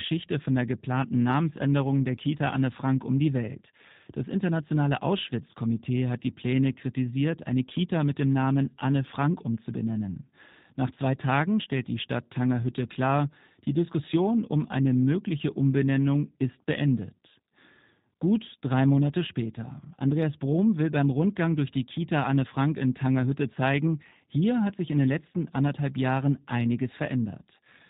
Geschichte von der geplanten Namensänderung der Kita Anne Frank um die Welt. Das internationale Auschwitz-Komitee hat die Pläne kritisiert, eine Kita mit dem Namen Anne Frank umzubenennen. Nach zwei Tagen stellt die Stadt Tangerhütte klar, die Diskussion um eine mögliche Umbenennung ist beendet. Gut drei Monate später. Andreas Brom will beim Rundgang durch die Kita Anne Frank in Tangerhütte zeigen, hier hat sich in den letzten anderthalb Jahren einiges verändert.